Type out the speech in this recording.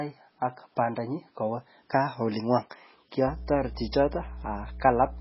ak panda nyi kowo gaa oling'wong. Kiatoret chichotok akanap